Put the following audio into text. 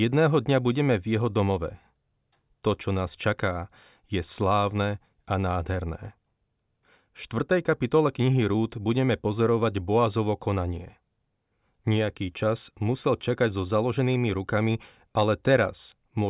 Jedného dňa budeme v jeho domove. To, čo nás čaká, je slávne a nádherné. V 4. kapitole knihy Rút budeme pozorovať Boazovo konanie. Nejaký čas musel čakať so založenými rukami, ale teraz